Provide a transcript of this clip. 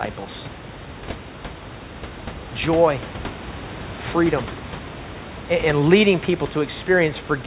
disciples joy, freedom, and leading people to experience forgiveness